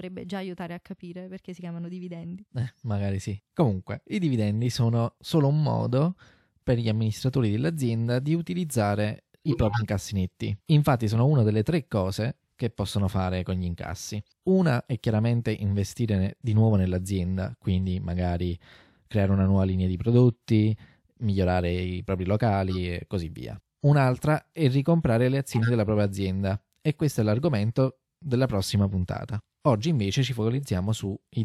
dovrebbe già aiutare a capire perché si chiamano dividendi. Eh, magari sì. Comunque, i dividendi sono solo un modo per gli amministratori dell'azienda di utilizzare incassi netti. Infatti sono una delle tre cose che possono fare con gli incassi. Una è chiaramente investire di nuovo nell'azienda, quindi magari creare una nuova linea di prodotti, migliorare i propri locali e così via. Un'altra è ricomprare le azioni della propria azienda, e questo è l'argomento della prossima puntata. Oggi invece ci focalizziamo sui